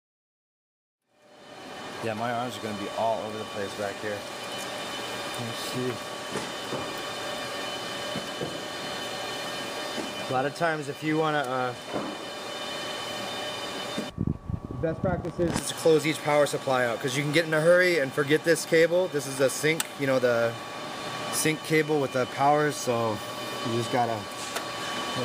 Yeah, my arms are going to be all over the place back here. Let's see. A lot of times if you want to... Uh, best practices is to close each power supply out because you can get in a hurry and forget this cable. This is a sync, you know, the sync cable with the power. so you just gotta.